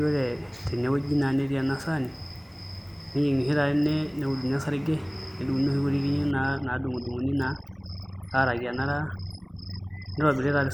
tenewueji netii ena saani neyieng'ishoi taa neuduni osarge nedung'uni inoshi kiri naadung'udung'uni naa aaraki enaraa nitobiri taatoi